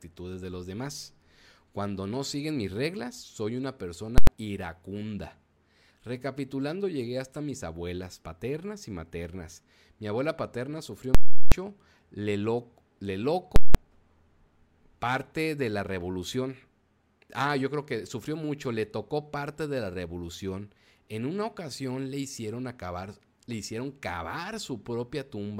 actitudes de los demás. Cuando no siguen mis reglas, soy una persona iracunda. Recapitulando, llegué hasta mis abuelas paternas y maternas. Mi abuela paterna sufrió mucho, le, le loco, parte de la revolución. Ah, yo creo que sufrió mucho, le tocó parte de la revolución. En una ocasión le hicieron acabar, le hicieron cavar su propia tumba,